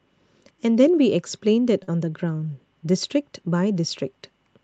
and then we explained it on the ground district by district